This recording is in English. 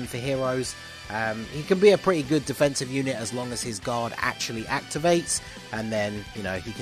for heroes, um, he can be a pretty good defensive unit as long as his guard actually activates, and then, you know, he